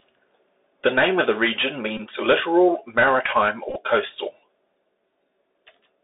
The name of the region means Littoral, Maritime or Coastal.